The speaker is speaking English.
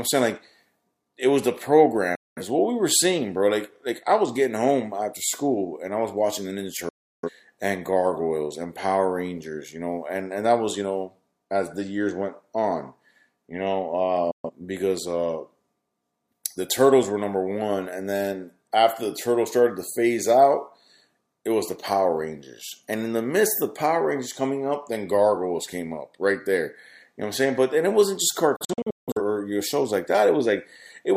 I'm saying? Like, it was the programming, is what we were seeing, bro. Like, like I was getting home after school and I was watching the Ninja Turtles and Gargoyles and Power Rangers. You know, and and that was you know as the years went on. You know, uh, because uh, the Turtles were number one, and then after the Turtles started to phase out it was the Power Rangers. And in the midst of the Power Rangers coming up, then Gargoyles came up right there. You know what I'm saying? But and it wasn't just cartoons or, or your shows like that. It was like it